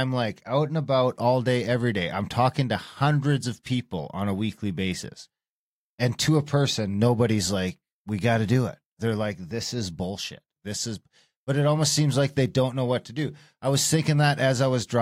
like out and about all day, every day. I'm talking to hundreds of people on a weekly basis. And to a person, nobody's like, we got to do it. They're like, this is bullshit. This is, but it almost seems like they don't know what to do. I was thinking that as I was